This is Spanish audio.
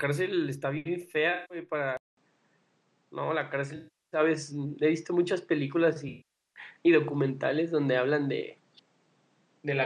cárcel está bien fea, güey, para... No, la cárcel sabes, he visto muchas películas y, y documentales donde hablan de, de la